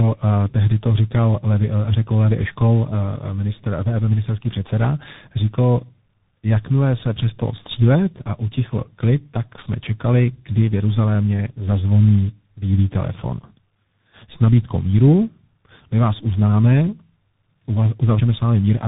eh, tehdy to říkal Levi, řekl Levi Eškol, minister, ministerský předseda, říkal, jakmile se přestalo střílet a utichl klid, tak jsme čekali, kdy v Jeruzalémě zazvoní bílý telefon. S nabídkou míru, my vás uznáme, uzavřeme s vámi mír a